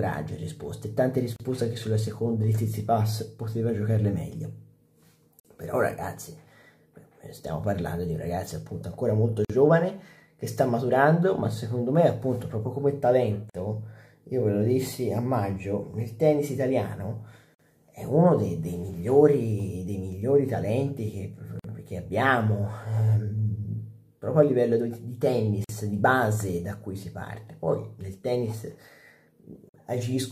coraggio in risposta, e tante risposte anche sulla seconda di Tizi Pass poteva giocarle meglio. Però ragazzi, stiamo parlando di un ragazzo appunto ancora molto giovane che sta maturando, ma secondo me appunto proprio come talento, io ve lo dissi a maggio, nel tennis italiano è uno dei, dei, migliori, dei migliori talenti che, che abbiamo, ehm, proprio a livello di, tennis, di base da cui si parte. Poi nel tennis agiscono